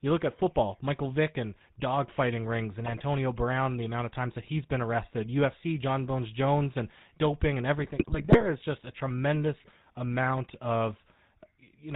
you look at football, Michael Vick and dogfighting rings and Antonio Brown, the amount of times that he's been arrested, UFC Jon Bones Jones and doping and everything. Like there is just a tremendous amount of you